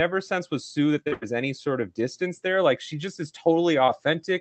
never sensed with Sue that there was any sort of distance there. Like she just is totally authentic.